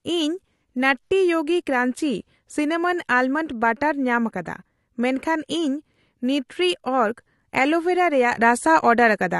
ᱤᱧ ᱱᱟᱴᱴᱤ ᱡᱳᱜᱤ crunchy cinnamon almond butter ᱧᱟᱢᱟᱠᱟᱫᱟ ᱢᱮᱱᱠᱷᱟᱱ ᱤᱧ ᱱᱤᱣᱴᱨᱤᱚᱨᱜ ᱟᱞᱳᱵᱷᱮᱨᱟ ᱨᱮᱭᱟᱜ ᱨᱟᱥᱟ ᱚᱨᱰᱟᱨᱠᱟᱫᱟ